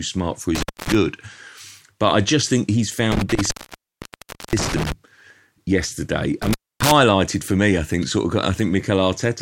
smart for his good. But I just think he's found yesterday. I highlighted for me, I think, sort of, I think Mikel Arteta